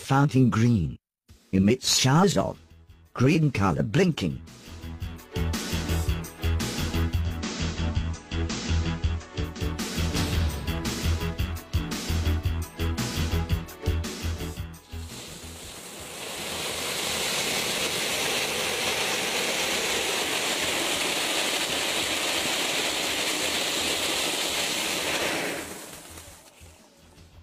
fountain green, emits showers of green color blinking.